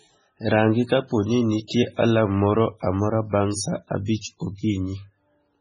rangi kapo ni nitie alarm moro amora bang' saa abich okinyi